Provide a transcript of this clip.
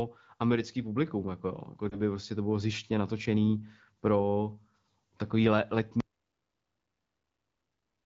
americký publikum, jako, jo. jako kdyby prostě to bylo zjištěně natočený pro takový le, letní